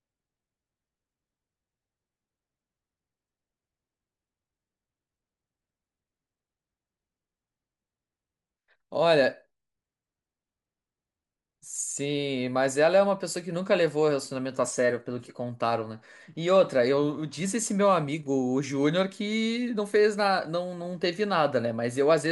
Olha, Sim, mas ela é uma pessoa que nunca levou relacionamento a sério, pelo que contaram, né? E outra, eu eu disse esse meu amigo, o Júnior, que não fez na, não, não teve nada, né? Mas eu às